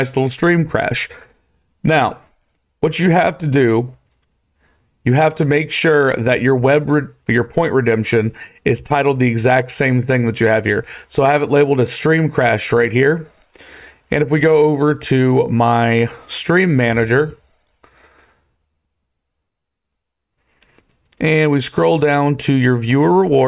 nice little stream crash. Now, what you have to do you have to make sure that your web re- your point redemption is titled the exact same thing that you have here. So I have it labeled as stream crash right here. And if we go over to my stream manager and we scroll down to your viewer